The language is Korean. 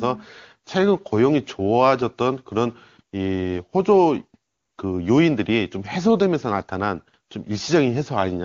음. 최근 고용이 좋아졌던 그런 이 호조 그 요인들이 좀 해소되면서 나타난 좀 일시적인 해소 아니냐